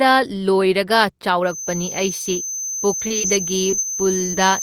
ꯂꯣꯏꯔꯒ ꯆꯥꯎꯔꯛꯄꯅꯤ ꯑꯩꯁꯤ, ꯄꯨꯈ꯭ꯔꯤꯗꯒꯤ ꯄꯨꯜꯗ